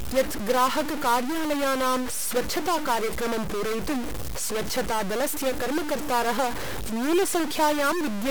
यत् ग्राहककार्यालयानाम् स्वच्छताकार्यक्रमं पूरयितुं स्वच्छतादलस्य कर्मकर्तारः न्यूनसंख्यायां